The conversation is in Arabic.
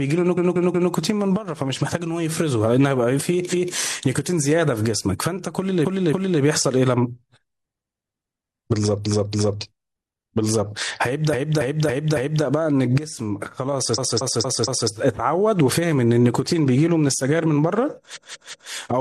بيجي له نيكوتين من بره فمش محتاج ان هو يفرزه لان هيبقى في نيكوتين زيادة في جسمك فانت كل اللي بيحصل ايه لما بالظبط بالظبط هيبدأ بقى ان الجسم خلاص است- اتعود وفهم ان النيكوتين بيجيله من السجاير من بره او